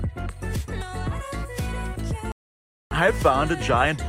I found a giant